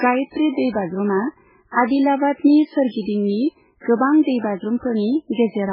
गायत्री दैबाज्रुमा आदिलाबादनि सोरगिदिंनि गोबां दैबाज्रुमफोरनि गेजेराव